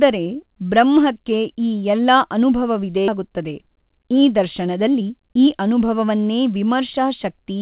ಅಂದರೆ ಬ್ರಹ್ಮಕ್ಕೆ ಈ ಎಲ್ಲಾ ಅನುಭವವಿದೆ ಎಂದಾಗುತ್ತದೆ ಈ ದರ್ಶನದಲ್ಲಿ ಈ ಅನಭವವನ್ನೇ ವಿಮರ್ಶಾ ಶಕ್ತಿ